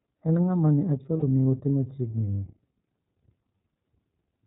En ng'ama ne achwalo ne ote machiegni ni?